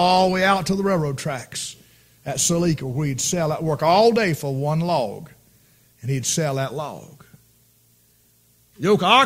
the way out to the railroad tracks at Salika, where he'd sell that work all day for one log, and he'd sell that log. Yoke